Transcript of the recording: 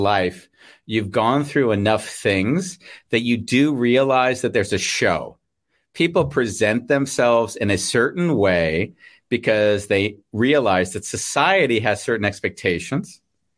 life, you've gone through enough things that you do realize that there's a show. People present themselves in a certain way because they realize that society has certain expectations.